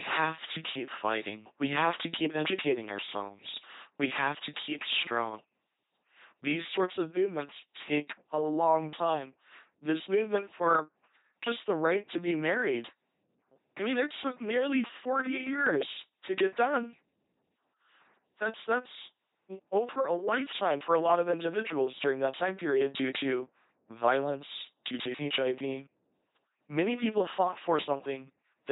have to keep fighting. We have to keep educating ourselves. We have to keep strong. These sorts of movements take a long time. This movement for just the right to be married, I mean, it took nearly 40 years to get done. That's, that's, over a lifetime for a lot of individuals during that time period due to violence, due to HIV. Many people fought for something